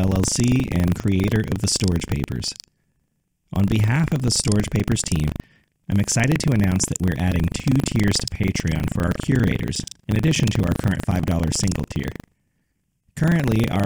LLC and creator of The Storage Papers. On behalf of the Storage Papers team, I'm excited to announce that we're adding two tiers to Patreon for our curators, in addition to our current $5 single tier. Currently, our